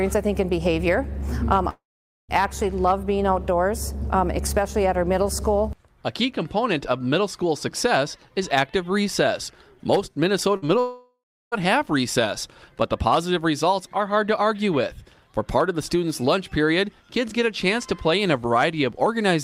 experience, I think, in behavior. Um, our actually love being outdoors, um, especially at our middle school. A key component of middle school success is active recess. Most Minnesota middle have recess, but the positive results are hard to argue with. For part of the students' lunch period, kids get a chance to play in a variety of organized